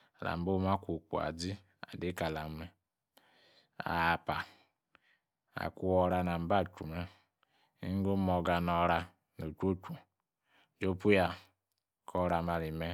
alimaba kwo kpo azi adekalame. Apah, akun orah na maba ajumeh, iwmgo moga norah ojoju japuya koramie mme